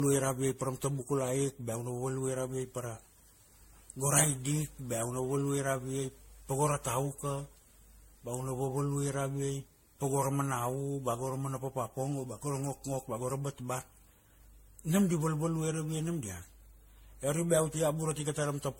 ravie pa ra am ta bukula ik, bea u na vavalue ravie pa ra go ra aidik bea u na vavalue ravie pa go ra tauka, ba u na vavalue ravie pa go ra mana u ba go ra mana popa pongo ba koro ngokngok ba go ra batbat. Nam di valvalue ravie nam diat. Io ari bea u tia burat ika tar am ta